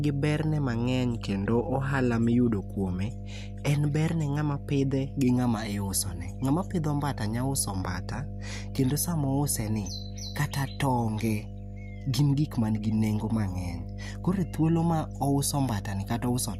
berne mangeny kendo ohala miyudo kuome en ber ne ngama pidhe gi ngama iusone. Ngama pidho mbata nya uso mbata kendo sama ouse ni kata tonge gin gik manigi nengo mangeny. Koro thuolo mouso mbata ni kata ouso